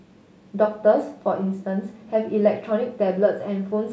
doctors for instance have electronic tablets and phones